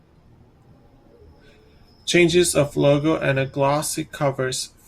Changes of logo and a glossy covers